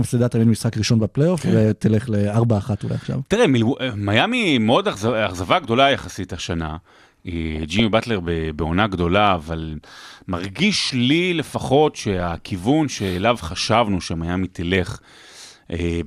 מפסידה תמיד משחק ראשון בפלייאוף, כן. ותלך לארבע-אחת אולי עכשיו. תראה, מילו... אה, מיאמי מאוד אכזבה גדולה יחסית השנה. ג'ימי בטלר בעונה גדולה, אבל מרגיש לי לפחות שהכיוון שאליו חשבנו שמיאמי תלך, אה,